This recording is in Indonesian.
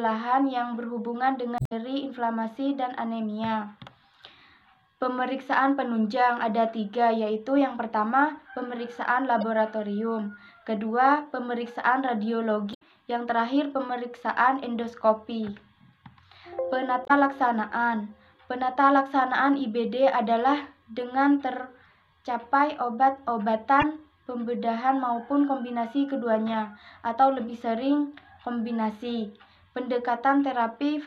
kelelahan yang berhubungan dengan nyeri, inflamasi, dan anemia. Pemeriksaan penunjang ada tiga, yaitu yang pertama pemeriksaan laboratorium, kedua pemeriksaan radiologi, yang terakhir pemeriksaan endoskopi. Penata laksanaan Penata laksanaan IBD adalah dengan tercapai obat-obatan pembedahan maupun kombinasi keduanya, atau lebih sering kombinasi. Pendekatan terapi